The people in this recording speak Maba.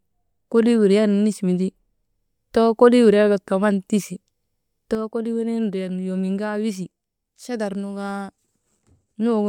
kolii windriyan nis indi, too kolii windriyar ka toman tisi, too kolii wenin driyan yomin kaa wisi. Chadar nu kaa nuwak